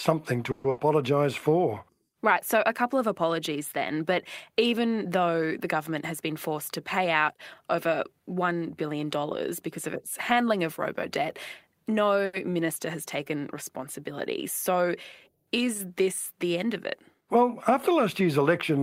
something to apologise for. Right, so a couple of apologies then, but even though the government has been forced to pay out over $1 billion because of its handling of robo debt, no minister has taken responsibility. So is this the end of it? Well, after last year's election,